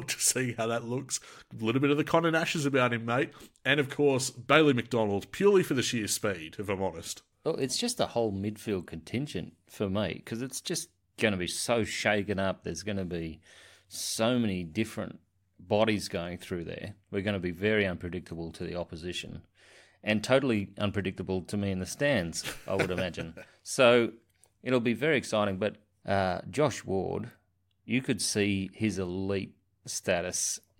to seeing how that looks. A little bit of the Connor Ashes about him, mate. And of course, Bailey Macdonald, purely for the sheer speed, if I'm honest. Well, it's just a whole midfield contingent for me because it's just going to be so shaken up. There's going to be so many different bodies going through there. We're going to be very unpredictable to the opposition and totally unpredictable to me in the stands, I would imagine. so it'll be very exciting. But uh, Josh Ward, you could see his elite status